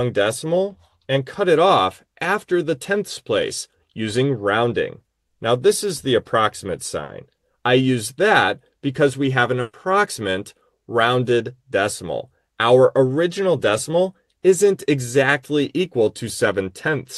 decimal and cut it off after the tenths place using rounding. Now this is the approximate sign. I use that because we have an approximate rounded decimal. Our original decimal isn't exactly equal to 7 tenths,